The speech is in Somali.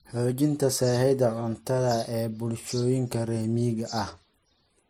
Xoojinta sahayda cuntada ee bulshooyinka reer miyiga ah.